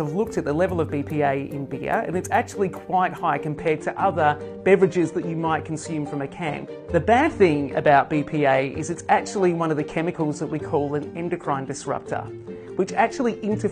have looked at the level of BPA in beer and it's actually quite high compared to other beverages that you might consume from a can. The bad thing about BPA is it's actually one of the chemicals that we call an endocrine disruptor which actually